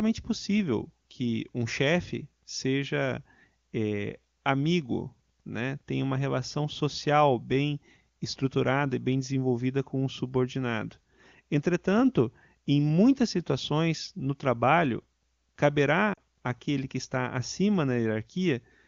possível que um chefe seja é, amigo, né, tenha uma relação social bem estruturada e bem desenvolvida com um subordinado. Entretanto, em muitas situações no trabalho, caberá àquele que está acima na hierarquia